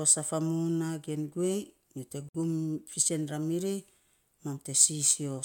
a saf a moun gen guei nyo te gum fiisen ramiri, mam te sisio